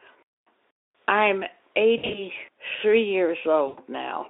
I'm 83 years old now.